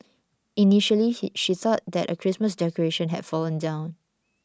initially he she thought that a Christmas decoration had fallen down